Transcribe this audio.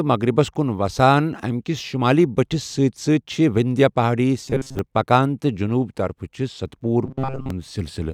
مغرِبس کُن وسان، امہِ کس شمٲلی بٔٹھِس سۭتۍ سۭتۍ چھِ وِندھیا پہٲڈی سِلسِلہٕ پکان تہٕ جنوٗبہٕ طرفہٕ چھِس ستپوُرا بالن ہندِ سِلسِلہٕ